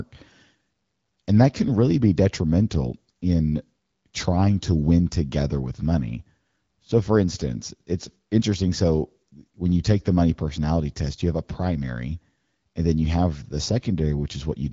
And that can really be detrimental in trying to win together with money. So, for instance, it's interesting. So, when you take the money personality test, you have a primary and then you have the secondary, which is what you